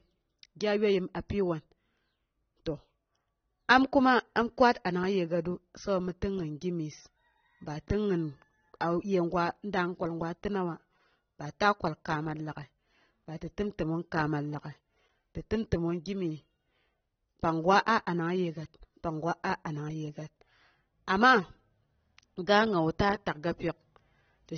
gya yuaiyum a piyi wan? To am kuma am kwat anang yegassu sabo mi tɨnn gi gimyes ba tinngin dang kwal gira, ta nama ba ta kwal kaamat lag'ai, tɨ təmtəmong kaama lag'ai ti təmtəmong gimyes. Panggwa a anang yəgat, panggwa a anang yegat. Amma ga ngawu ta takga pyok ti